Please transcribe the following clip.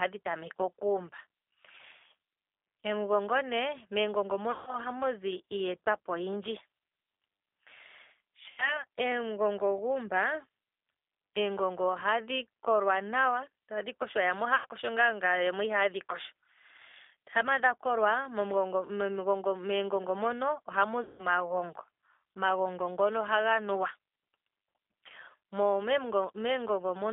hadhi tameke okuumba, meengongo mono ohamuzi iiyetwapo oyindji, omugongo guumba, eengongo ohadhi kolwa nawa, tadhi koshwa, yamwe ohaye dhi kosho ngaa yamwe ihaye dhi kosho, shampa dhakolwa. mem'gongo mono ohamuzi omagongo, go omagongo ngono ohaga nuwa, mo meengongo mono